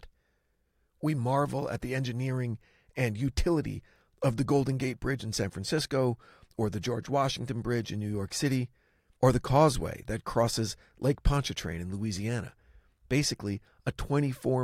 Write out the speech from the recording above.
We marvel at the engineering and utility of the Golden Gate Bridge in San Francisco, or the George Washington Bridge in New York City, or the causeway that crosses Lake Pontchartrain in Louisiana, basically a 24